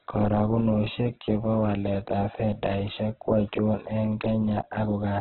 Karagunosiek chebo waletap fedaisiek kwochon eng' kenya ak uganda